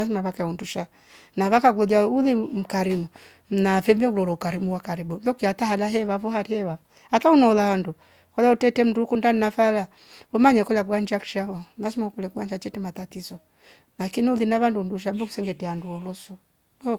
lazima vaka hundusha na vaka kolia ulim mkarimu na fyeve vola ukarimu wa karibu lokia hata hala heva fo halewa hata noulandu korwa utete mndu kundani nafala womanya kolia kuvan kashavo lazima kule kwanjacheti matitzo lakini ulinava ndundusha lukle singetia ndo ulusu